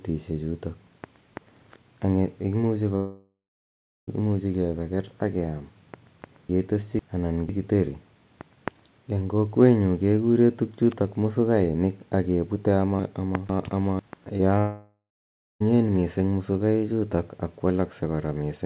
kretishechutok. Imuchi imuchi kepeker ak keam anan keteschi kitheri. Eng' kokwetnyu kekure tugchutok musukainik ak kepute ama yamya. Anyinyen missing' musukaichutok ako lakse kora missing'